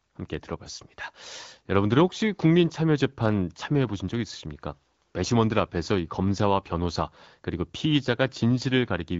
함께 들어봤습니다. 여러분들은 혹시 국민 참여 재판 참여해 보신 적 있으십니까? 배심원들 앞에서 이 검사와 변호사 그리고 피의자가 진실을 가리기